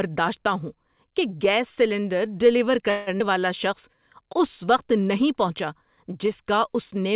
دلبرداشتہ ہوں کہ gas cylinder deliver کرنے والا شخص اس وقت نہیں پہنچا جس کا اس نے